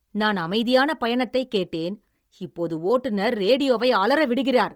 நான் அமைதியான பயணத்தைக் கேட்டேன், இப்போது ஓட்டுநர் ரேடியோவை அலற விடுகிறார்!